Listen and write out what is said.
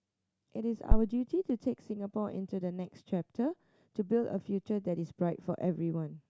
it is our duty to take Singapore into the next chapter to build a future that is bright for everyone